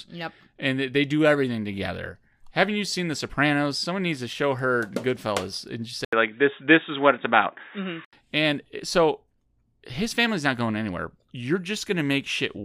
Yep. And they, they do everything together. Haven't you seen The Sopranos? Someone needs to show her Goodfellas and just say, like, this, this is what it's about. Mm-hmm. And so his family's not going anywhere. You're just going to make shit